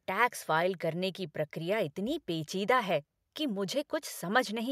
tax file करने की प्रक्रिया इतनी पेचीदा है कि मुझे कुछ समझ नहीं